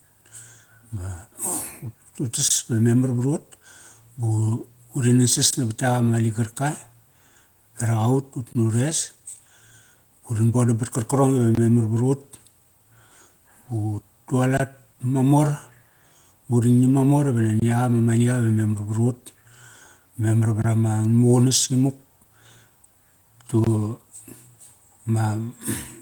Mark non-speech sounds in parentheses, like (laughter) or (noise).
(noise) Utas ba memar varut. Ba u, uri berak aut, ut na ures. Urin bodam bat karkarong iva memar varut. Ba ut tualat mamor ba uring ngiam mamor iva nani yak ama maniqa iva memamr varut. Memar varama nan muqunas imuk. Da, ma